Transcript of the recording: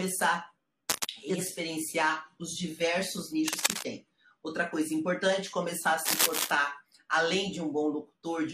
começar a experienciar os diversos nichos que tem. Outra coisa importante, começar a se portar, além de um bom locutor, de